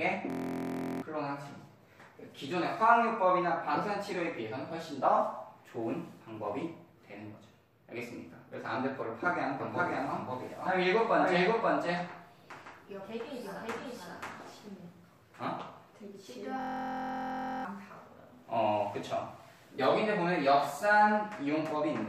게 클론 항체입니다. 기존의 화학요법이나 방사치료에 비해서는 훨씬 더 좋은 방법이 되는 거죠. 알겠습니까? 그래서 암세포를 파괴하는 방법이에요. 다음 일곱 번째. 되게 많아. 어? 되게 치료하는 많다고요. 어, 그쵸. 여기 이제 보면 엽산 이용법이